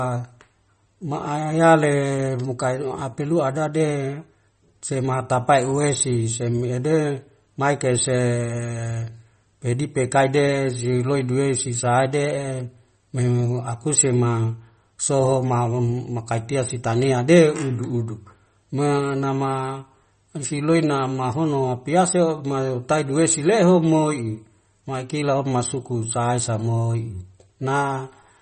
ma ayaya le mukai on apelua adade sematapae uwesis semi ede maik kese pedi pekaide ziloi duwei sisai aide'e mehuhu akuse ma so ho mahum makaitia sitanea dew udu uduk ma ana ma ansiloi namahono apeaso mai utai dawesi silehom moi maikila o masukus sahai sa moi'i na